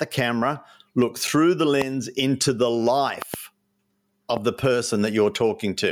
the camera, look through the lens into the life of the person that you're talking to.